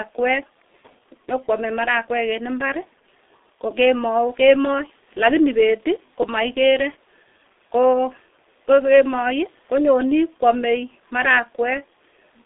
Marakwee inyokwame eng imbarr ko kemou kemoi lakinii lakini pet komaikere, koo kokemoi konyoni kwamei marakwe